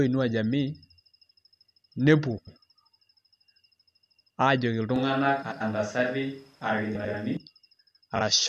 inua jamii. nepuo, aajoki iltunganak, aantasati arashu